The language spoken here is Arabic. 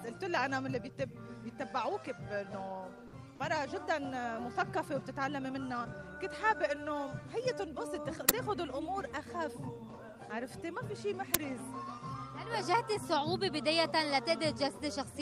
قلت لها انا من اللي بيتب... بيتبعوك بانه مرة جدا مثقفة وبتتعلمي منها كنت حابة انه هي تنبسط تاخذ الامور اخف عرفتي ما في شيء محرز هل واجهتي صعوبة بداية لتقدري تجسدي شخصيتها